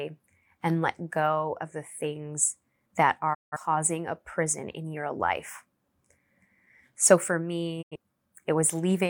and let go of the things that are causing a prison in your life? So for me, it was leaving